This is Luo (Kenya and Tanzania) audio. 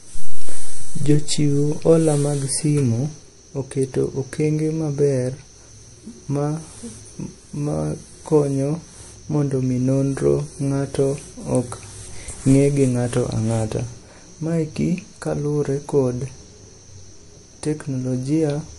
Jochiw hola mag simu oketo okenge maber ma konyo mondo omi nonro ng'ato ok ng'e gi ng'ato ang'ata. Maeki kaluwore kod teknolojia